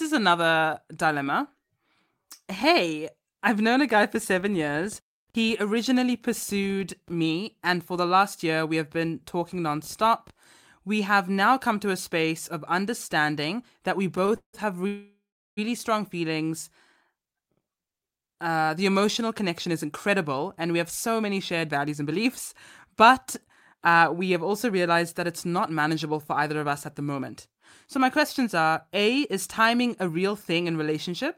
is another dilemma hey i've known a guy for seven years he originally pursued me and for the last year we have been talking non-stop we have now come to a space of understanding that we both have really strong feelings uh, the emotional connection is incredible, and we have so many shared values and beliefs, but uh, we have also realized that it's not manageable for either of us at the moment. So, my questions are A, is timing a real thing in relationships?